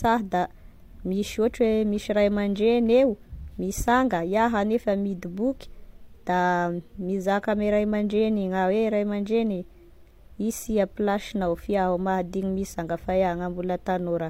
ah da misy ohatry hoe misy ray amn-dreny io misanga iaho nefa midoboky da mizaka ame ray aman-dreny iny ah hoe ray aman-dreny isia plasinao fa iaho mahadigny misanga fa iaho mbola tagnora.